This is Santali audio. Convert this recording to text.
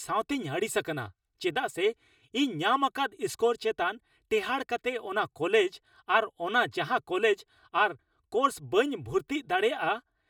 ᱥᱟᱣᱛᱮᱧ ᱟᱹᱲᱤᱥ ᱟᱠᱟᱱᱟ ᱪᱮᱫᱟᱜ ᱥᱮ ᱤᱧ ᱧᱟᱢ ᱟᱠᱟᱫ ᱥᱠᱳᱨ ᱪᱮᱛᱟᱱ ᱴᱮᱸᱦᱟᱰ ᱠᱟᱛᱮᱜ ᱚᱱᱟ ᱠᱚᱞᱮᱡ ᱟᱨ ᱚᱱᱟ ᱡᱟᱦᱟᱸ ᱠᱚᱞᱮᱡ ᱟᱨ ᱠᱚᱨᱥ ᱵᱟᱹᱧ ᱵᱷᱩᱨᱛᱤᱜ ᱫᱟᱲᱮᱭᱟᱜᱼᱟ